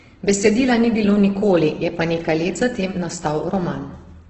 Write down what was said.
Besedila ni bilo nikoli, je pa nekaj let za tem nastal roman.